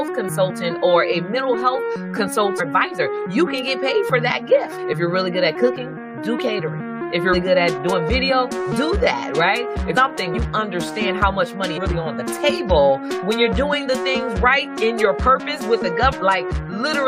consultant, or a mental health consultant advisor, you can get paid for that gift. If you're really good at cooking, do catering. If you're good at doing video, do that, right? If something, you understand how much money really on the table. When you're doing the things right in your purpose with the government, like literally,